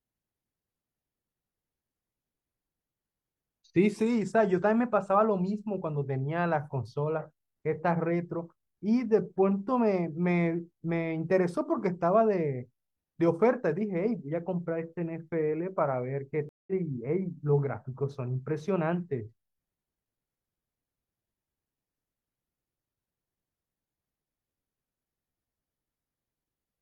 Sí, sí, o sea, yo también me pasaba lo mismo cuando tenía las consolas, estas retro, y de pronto me, me, me interesó porque estaba de, de oferta. Dije, hey, voy a comprar este N F L para ver qué y hey, los gráficos son impresionantes.